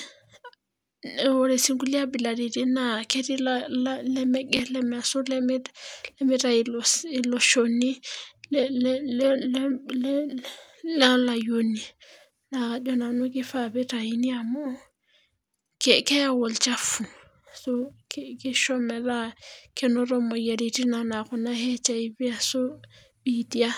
oree sii inkule kabilaritin naa ketii lemegelema lemeitayu ilo shoni lolayioni amu kajoo nanu keifaa peitayuni amu kayu olchafu keiso omeeta keinoto imoyiaritin anaa HIV arashu bitia